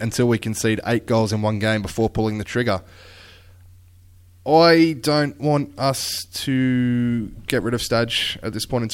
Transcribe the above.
until we concede eight goals in one game before pulling the trigger? I don't want us to get rid of Stadge at this point in